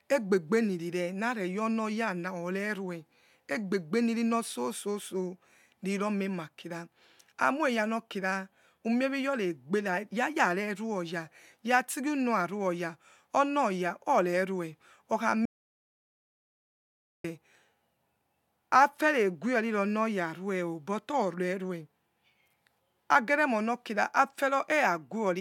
egbebe nerire naveyo onoyana orere egbebe riri nosososo noromemema kira amoiya enokira umie aoiyora ogbera yerare rueoya ratigienu ruoya onoya orere okhanwoya aferah egonoinayarueo but overue agere monokira afero eraguori